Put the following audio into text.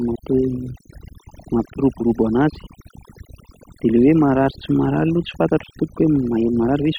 no mampi-, mampiroborobo azy, dia ilay hoe maharary sy tsy maharary aloha tsy fantatro tompoko hoe maheno maharary ve izy